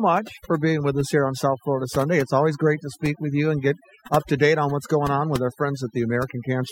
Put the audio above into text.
much for being with us here on South Florida Sunday. It's always great to speak with you and get up to date on what's going on with our friends at the American Cancer